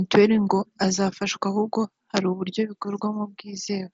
mituweli ngo azafashwa ahubwo hari uburyo bikorwa bwizewe